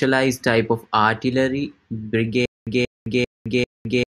specialised type of artillery brigade anti-aircraft